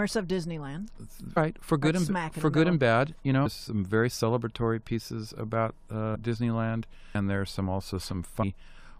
commerce of Disneyland, right? For good like and for good and bad, you know, some very celebratory pieces about uh, Disneyland, and there's some also some funny